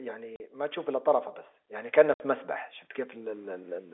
يعني ما تشوف الا طرفه بس يعني كانه في مسبح شفت كيف السلم